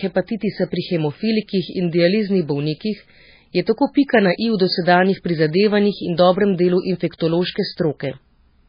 hepatitisa pri hemofilikih in dializnih bolnikih je tako pika na i v dosedanjih prizadevanjih in dobrem delu infektološke stroke.